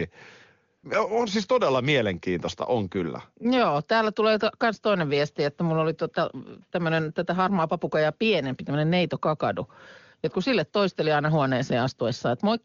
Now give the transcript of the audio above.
On siis todella mielenkiintoista, on kyllä. Joo, täällä tulee myös to, toinen viesti, että mulla oli tota, tämmönen, tätä harmaa papukaja pienempi, tämmöinen neito kakadu. Ja kun sille toisteli aina huoneeseen astuessa, että moikka